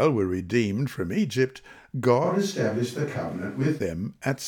were redeemed from Egypt, God established the covenant with them at